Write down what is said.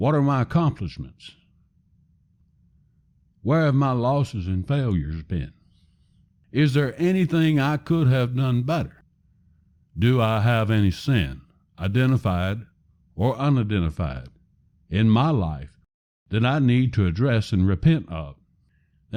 What are my accomplishments? Where have my losses and failures been? Is there anything I could have done better? Do I have any sin, identified or unidentified, in my life that I need to address and repent of? The